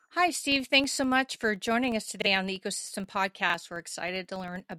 Hi, Steve. Thanks so much for joining us today on the Ecosystem Podcast. We're excited to learn